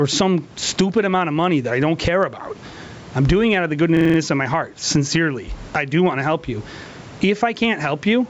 or some stupid amount of money that I don't care about. I'm doing it out of the goodness of my heart, sincerely. I do want to help you. If I can't help you,